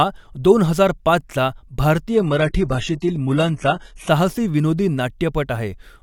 दोन हजार पाचचा भारतीय मराठी भाषेतील मुलांचा साहसी विनोदी नाट्यपट आहे,